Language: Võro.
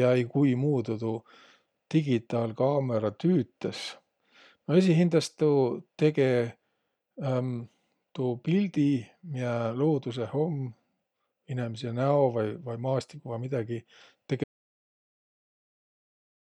tiiä-äi, kuimuudu tuu digitaalkaamõra tüütäs. No esiqhindäst tuu tege tuu pildi, miä luudusõh um, inemise näo vai maastigu vaimidägi, tege